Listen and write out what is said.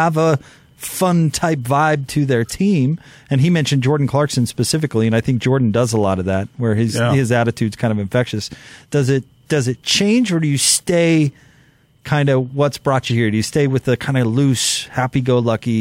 have a fun type vibe to their team. And he mentioned Jordan Clarkson specifically, and I think Jordan does a lot of that, where his yeah. his attitude's kind of infectious. Does it does it change, or do you stay? Kind of what's brought you here? Do you stay with the kind of loose, happy-go-lucky,